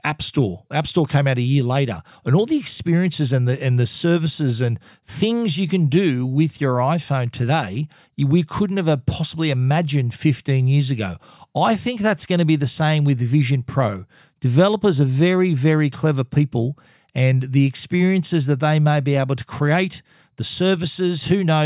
App Store. App Store came out a year later, and all the experiences and the and the services and things you can do with your iPhone today, we couldn't have uh, possibly imagined 15 years ago. I think that's going to be the same with Vision Pro. Developers are very, very clever people, and the experiences that they may be able to create, the services, who knows